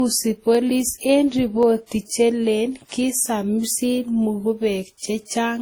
polis eng ripot chelen kisamisit mukebek chechang.